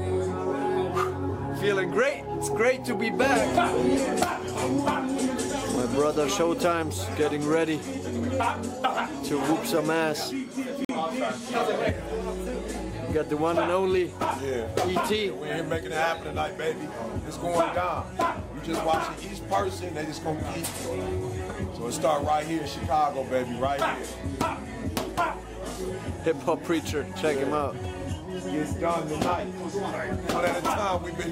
feeling great. It's great to be back. My brother Showtime's getting ready to whoop some ass. You got the one and only yeah. E.T. We're here making it happen tonight, baby. It's going down. You just watching each person, they just gonna keep. So it start right here in Chicago, baby, right here. Hip hop preacher, check yeah. him out gets done tonight. One at a time, we've been